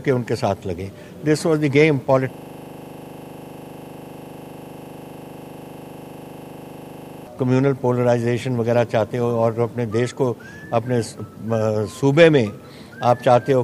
उनके साथ लगे this was the game politics आप कम्युनल पोलराइजेशन वगैरह चाहते हो और अपने देश को अपने सूबे में आप चाहते हो